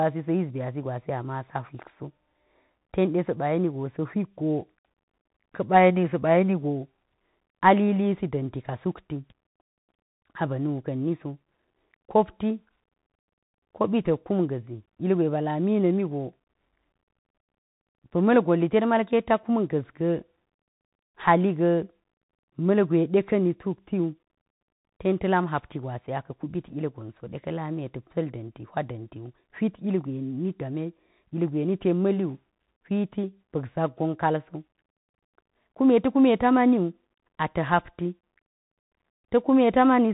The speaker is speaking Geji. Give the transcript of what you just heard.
gwasi sa̱ yu byasi gwasi ama sa hwikso dan sa yer go sa̱ hwikgo ka̱ ɓa̱ yeri seba̱ yeni go alilisi da̱ntika sulkti aba̱ nuka̱n ni so kopti, kobi tak kum ga̱zi. Ilgwe ba lami na̱ migo ba̱ malgon lited malkita kumgas ga̱ haliga̱ malgwede ka̱ni tukti, tenɗeta̱ lam hopti gwashiake kubit ilgon so de ka lami ta̱ pa̱l da̱nti hwa da̱n tiwu hwit ugwe nigame ilgwe ni ten ma̱liwu hwiti ba̱k zak gon kalso kume ta̱ kume ta maniwu ata̱ hpati ta̱ kume ta maniso